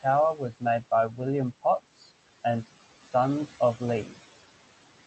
tower was made by William Potts and Sons of Leeds.